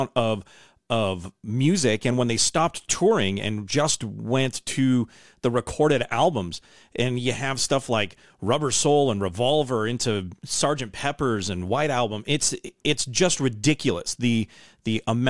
of of music and when they stopped touring and just went to the recorded albums and you have stuff like Rubber Soul and Revolver into Sergeant Pepper's and White Album it's it's just ridiculous the the amount